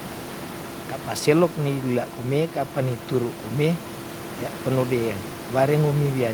tapa selok ni lila kume ka pa ni turu kume tea penu dean warengumi wea